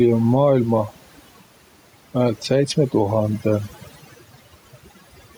um maailmah päält säitsme tuhandõ